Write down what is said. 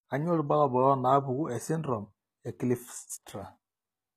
kainyio irbulabul onaapuku esindirom ekleefstra?